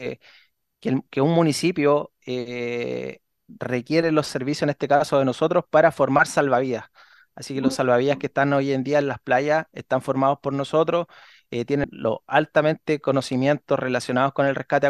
eh, que, un municipio eh, requiere los servicios, en este caso de nosotros, para formar salvavidas. Así que los salvavidas que están hoy en día en las playas están formados por nosotros eh, tienen los altamente conocimientos relacionados con el rescate